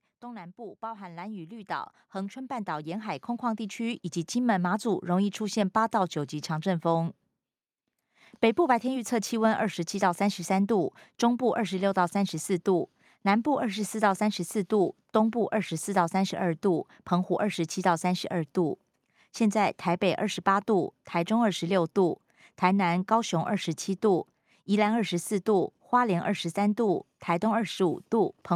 东南部包含兰屿、绿岛、恒春半岛沿海空旷地区，以及金门、马祖，容易出现八到九级强阵风。北部白天预测气温二十七到三十三度，中部二十六到三十四度，南部二十四到三十四度，东部二十四到三十二度，澎湖二十七到三十二度。现在台北二十八度，台中二十六度，台南、高雄二十七度，宜兰二十四度。花莲二十三度，台东二十五度，澎